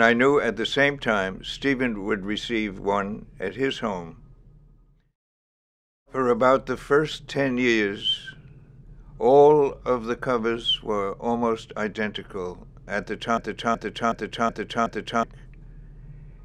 I knew at the same time Stephen would receive one at his home. For about the first 10 years, all of the covers were almost identical. At the time,